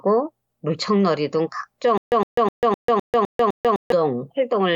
하고 물총놀이 등 각종 운동 활동을